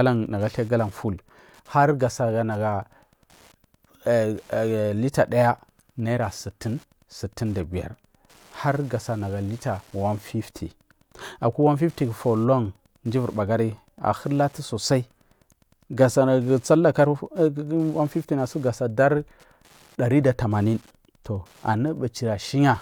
galan nagu athai galanful kuku gasanaga liter daya harganana liter naira seten seten da biyar harga sana liter one fifty har long mji ivir bu agari latu sosai gasana tsal lakari one fifty na tsu gadari dari da tamanin anu bichiri ashiya